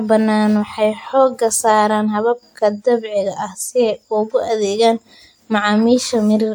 madaxbannaan waxay xoogga saaraan hababka dabiiciga ah si ay ugu adeegaan macaamiisha